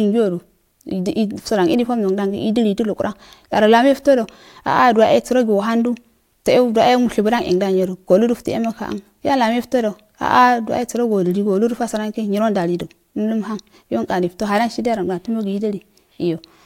linguyodu idə usodan uniform nangdangi idili də llukuran yaro lame ftodo a'a duwa e sərogi wohangdu toe duwa'e mushitudan yengdanyo du ftoe muhaən yalame ftodo a'a duwa e sərogi wodiligi waludotasə ranki nyirondalido mulum hanmng yalnkani hadan shilingarondan tomodi idili iyo